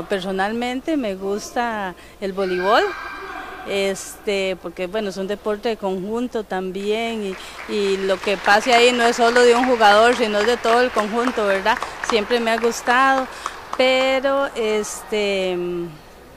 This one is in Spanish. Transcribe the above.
personalmente me gusta el voleibol, este, porque bueno, es un deporte de conjunto también y, lo que pase ahí no es solo de un jugador, sino de todo el conjunto, ¿verdad? Siempre me ha gustado, pero este,